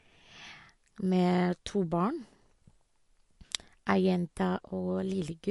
Med to barn, ei jente og lillegutt.